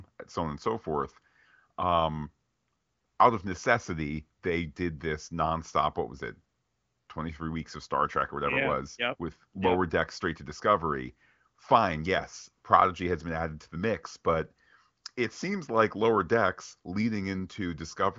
so on and so forth. Um, out of necessity, they did this nonstop. What was it? 23 weeks of Star Trek or whatever yeah, it was yep, with lower yep. deck straight to Discovery. Fine, yes, Prodigy has been added to the mix, but it seems like lower decks leading into Discovery